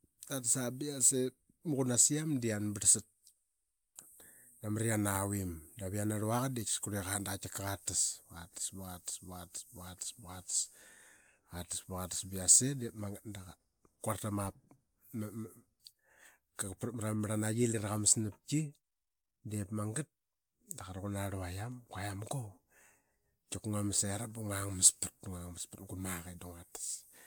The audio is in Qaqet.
ra tas ba yase dik ama ama qunasiam dii qian barlsat namara yiana vim dap yiana rluaqa dii qatias kurliqa da qa tas. Ka tas ba qa tas ba qatas ba yase de qa kuarl, ka prap mra ma marlanaqi lira qa tas ba qatas napki. Diip magat da quranqun arlua yam ma guayiam gau, tika ngua mas era ba guayiam mas pat pat gu maki i da nguat tas